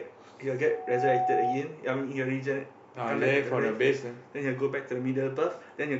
he'll get resurrected Again I mean he'll regenerate come back alive then he'll go back to the middle above then he'll